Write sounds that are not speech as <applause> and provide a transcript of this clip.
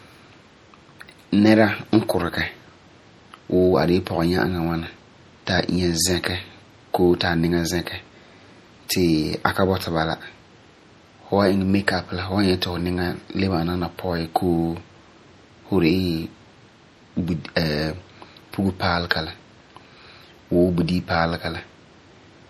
nɛra n kurege wuu a de la pɔgeya'aŋa ŋwana ti a inya zɛkɛ koo ti a niŋa zɛkɛ ti a ka bɔta bala. Fu san iŋɛ makeup la fu wan nyɛ ti fu niŋa me le ana ŋwana pɔi koo fu de la <hesitation> pugepaalega la bii budibepaalega la.